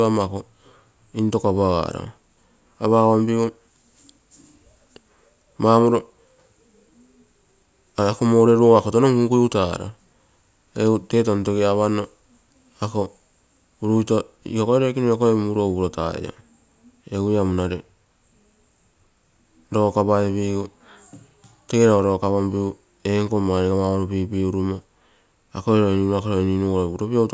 ko sirauro, sirauigu maumoro, ako moureru ogo ako tono nkunku igu taaro. Egu tee tontoge apanno ako urugito iokoi roikene, lokoi muro upuro taai, egu la munare lock etaigu, ee nko loikene upuro pipigurugumo ako ninu lopitai ai